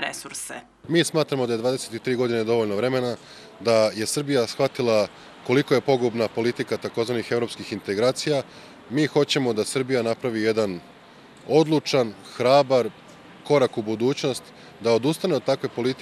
resurse. Mi smatramo da je 23 godine dovoljno vremena, da je Srbija shvatila koliko je pogubna politika takozvanih evropskih integracija. Mi hoćemo da Srbija napravi jedan odlučan, hrabar korak u budućnost, da odustane od takve politike